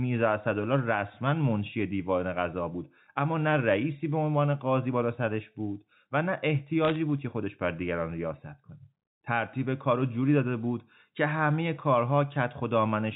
میرزا اسدالله رسما منشی دیوان قضا بود اما نه رئیسی به عنوان قاضی بالا سرش بود و نه احتیاجی بود که خودش بر دیگران ریاست کنه ترتیب کارو جوری داده بود که همه کارها کت منشانه